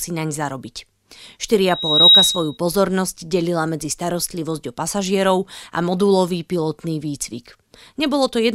si naň zarobiť. 4,5 roka svoju pozornosť delila medzi starostlivosť o pasažierov a modulový pilotný výcvik. Nebolo to